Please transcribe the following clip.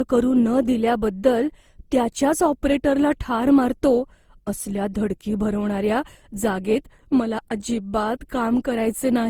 करू न दिल्याबद्दल त्याच्याच ऑपरेटरला ठार मारतो, असल्या धडकी भरवणाऱ्या जागेत मला अजिबात काम करायचे